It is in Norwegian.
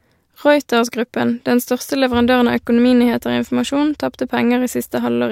Reuters-gruppen, den største leverandøren av økonominyheter og informasjon, tapte penger i siste halvår